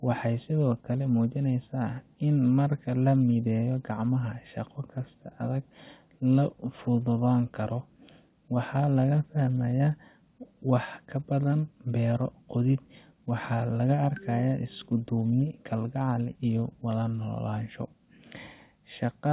Waxay sidoo kale muujinayaan in marka la mideeyo gacmaha, shaqo kasta oo adag la fududaan karo. Waxaa laga fahmayaa wax ka badan beero qodid waxaa laga arkaa isku duubni, kalgacal iyo wada noolaansho Shaqada